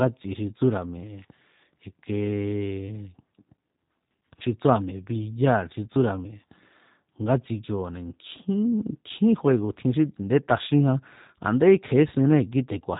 ngátsi xi tsúra̱ mi̱e̱ i̱kee, xi tsúra̱ mi̱e̱ biyáa̱r xi tsúra̱ mi̱e̱ ngátsi kioo̱ne̱ nkjín nkjín juego̱ tjin xí a̱ndé taxínján a̱ndé íkje̱ésinnée̱ kíte̱